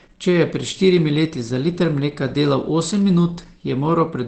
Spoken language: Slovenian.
Če je pred štirimi leti za liter mleka delal osem minut, je moral pred